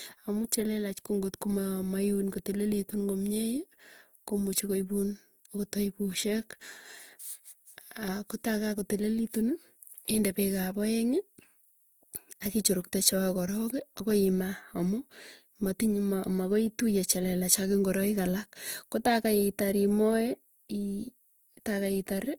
amu, chelelach ko ngotko maiun kotililitu komie komuch koipun akot aibushek. Ah kotagotililitun inde pek ap aeng. akichurukta chok. agoi imaa amu matinye maa ituiye ngoroik chelelach ak ngoroik alak. kotokoitar imoe.